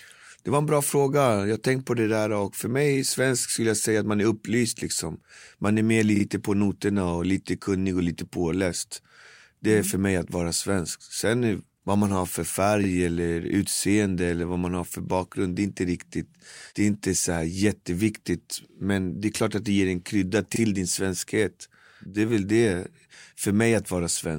Det var en bra fråga. Jag tänkt på det där och för mig svensk skulle jag säga att man är upplyst liksom. Man är med lite på noterna och lite kunnig och lite påläst. Det är mm. för mig att vara svensk. Sen vad man har för färg eller utseende eller vad man har för bakgrund, det är inte riktigt, det är inte så jätteviktigt. Men det är klart att det ger en krydda till din svenskhet. Det är väl det för mig att vara svensk.